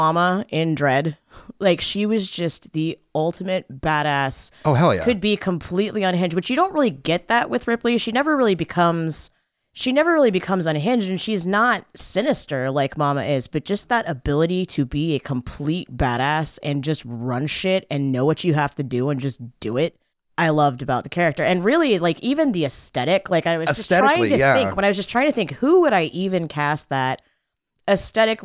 mama in dread like she was just the ultimate badass oh hell yeah could be completely unhinged which you don't really get that with ripley she never really becomes she never really becomes unhinged and she's not sinister like mama is but just that ability to be a complete badass and just run shit and know what you have to do and just do it i loved about the character and really like even the aesthetic like i was just trying to yeah. think when i was just trying to think who would i even cast that aesthetically